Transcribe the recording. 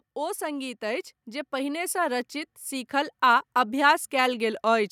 ओ सङ्गीत अछि जे पहिनेसँ रचित, सीखल आ अभ्यास कयल गेल अछि।